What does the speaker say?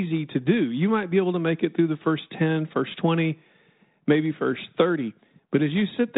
easy to do. You might be able to make it through the first 10, first 20, maybe first 30. But as you sit